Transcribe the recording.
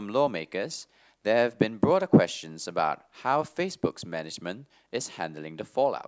lawmakers there have been broader questions about how Facebook's management is handling the fallout